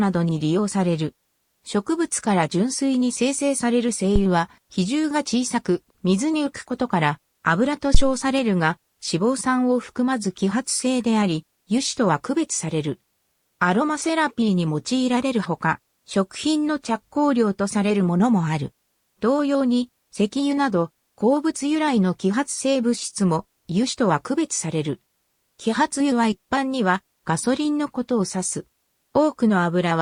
などに利用される。植物から純粋に生成される精油は、比重が小さく、水に浮くことから、油と称されるが、脂肪酸を含まず揮発性であり、油脂とは区別される。アロマセラピーに用いられるほか、食品の着工量とされるものもある。同様に、石油など、鉱物由来の揮発性物質も、油脂とは区別される。揮発油は一般には、ガソリンのことを指す。多くの油